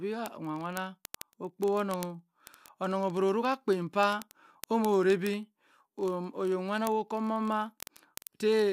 bi ah onong nwamana, okpowonong oh onong obiraruwa kpien cha omoh ray bi oyo woma owo omoma tee